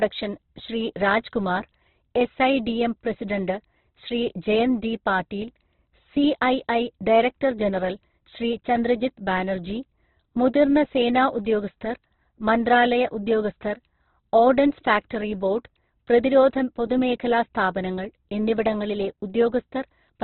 Production‍, Shri Raj Kumar , SIDM. President, Shri Jayant D Patil‍, CII. Director‍ general‍, Shri Chandrajit Banerjee, മുതിര്‍ന്ന സേനാ ഉദ്യോഗസ്ഥര്‍, മന്ത്രാലയ ഉദ്യോഗസ്ഥര്‍, ഓര്‍ഡന്‍സ് ഫാക്ടറി ബോര്‍ഡ്, പ്രതിരോധ പൊതുമേഖലാ സ്ഥാപനങ്ങള്‍ എന്നിവിടങ്ങളിലെ ഉദ്യോഗസ്ഥര്‍